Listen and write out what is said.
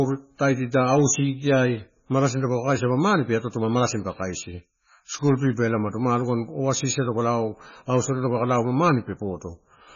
tartida hausiki ai marasini dapalo kaisi awa mane pe atoato marasini pa kaisi school fee ba ela umado, ma aloga ni overseas taupe laa, australia taupe kai lao ma mane tape podo,